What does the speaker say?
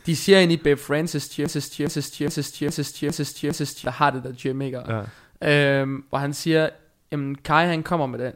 De siger ind i Bev Francis' gym, der har det der gym, ikke? Ja. Øhm, hvor han siger, jamen Kai han kommer med, den,